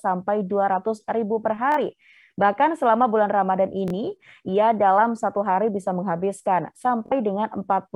sampai 200 ribu per hari. Bahkan selama bulan Ramadan ini, ia dalam satu hari bisa menghabiskan sampai dengan 45